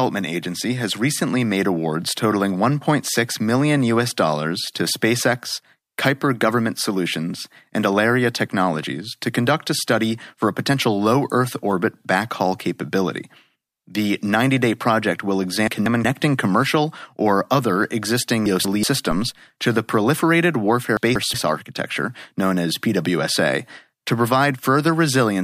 Development Agency has recently made awards totaling 1.6 million US dollars to SpaceX, Kuiper Government Solutions, and Aalyria Technologies to conduct a study for a potential low Earth orbit backhaul capability. The 90 day project will examine connecting commercial or other existing LEO systems to the Proliferated Warfare Space Architecture, known as PWSA, to provide further resiliency